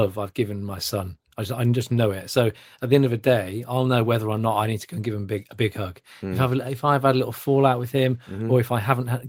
I've given my son. I just, I just know it. So at the end of the day, I'll know whether or not I need to go and give him a big, a big hug. Mm. If, I've, if I've had a little fallout with him, mm-hmm. or if I haven't